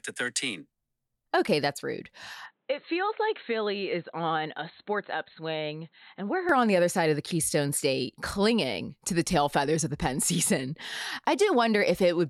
to 13. Okay, that's rude. It feels like Philly is on a sports upswing, and we're here on the other side of the Keystone State, clinging to the tail feathers of the Penn season. I do wonder if it would